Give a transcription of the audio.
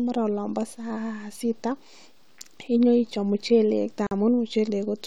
mara olon bo saa sita inyoi chob muchelek tamun muchhelek